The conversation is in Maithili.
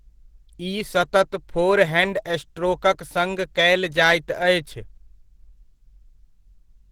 ई सतत फोरहैण्ड स्ट्रोकक सङ्ग कयल जाइत अछि।